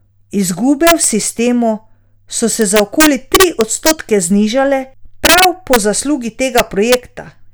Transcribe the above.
Izgube v sistemu so se za okoli tri odstotke znižale prav po zaslugi tega projekta.